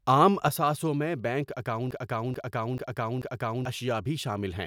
عام اثاثوں میں بینک اکاؤنٹ اشیاء بھی شامل ہیں۔